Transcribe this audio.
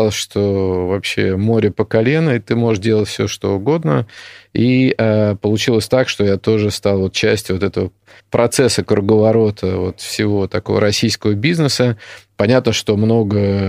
что вообще море по колено, и ты можешь делать все, что угодно, и э, получилось так, что я тоже стал вот частью вот этого процесса круговорота вот всего такого российского бизнеса. Понятно, что много